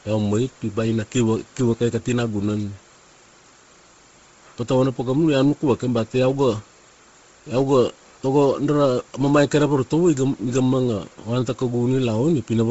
iau mait pi ba ina ki vakai ati nagunan. Pata vana paka bung iau nuk vake ba pi iau ga, iau ga tago na ra mamainga kai ra vartovo iga, iga manga an ta kaugu nilaun upi na